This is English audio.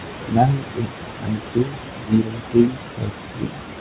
nine eight nine two Zero three five three